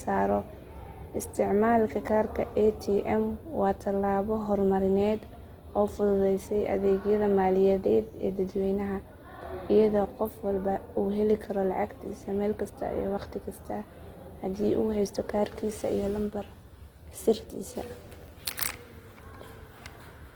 khasaaro. Isticmaalka karka ATM waa tallaabo hormarineed oo fududeysay adeegyada maaliyadeed ee dadweynaha, iyadoo qof walba uu heli karo lacagtiisa meel kasta iyo wakhti kasta haddii uu haysto karkiisa iyo lambar sirtiisa.